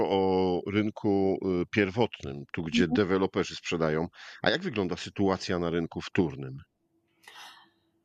o rynku y, pierwotnym, tu gdzie mhm. deweloperzy sprzedają. A jak wygląda sytuacja na rynku wtórnym?